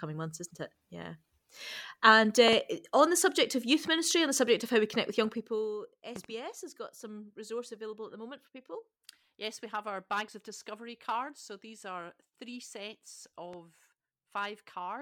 coming months, isn't it? Yeah. And uh, on the subject of youth ministry, on the subject of how we connect with young people, SBS mm-hmm. has got some resource available at the moment for people. Yes, we have our bags of discovery cards. So these are three sets of five cards